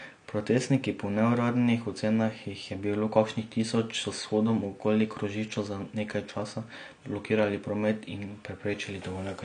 Protestniki, po neuradnih ocenah jih je bilo kakšnih tisoč, so s shodom okoli krožišča za nekaj časa blokirali promet in preprečili tovornjakarjem